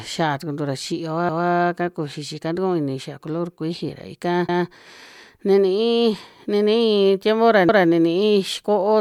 xiaa tukuntu ra chioaaka kuxi chi ika tukuu ini xia'a color kuiji, ra ika nini'i, nini'i iin tiempo ra nini'i xiko'o